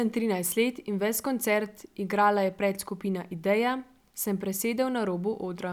trinajst let in ves koncert, igrala je predskupina Ideja, sem presedel na robu odra.